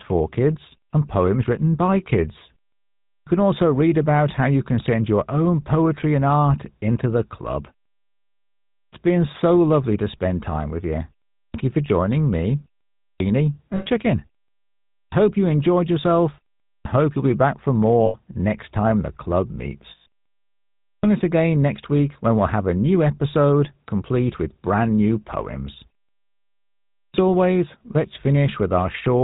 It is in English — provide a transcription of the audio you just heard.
for kids and poems written by kids. can also read about how you can send your own poetry and art into the club. It's been so lovely to spend time with you. Thank you for joining me, Queenie, and Chicken. hope you enjoyed yourself hope you'll be back for more next time the club meets. Join us again next week when we'll have a new episode complete with brand new poems. always, let's finish with our short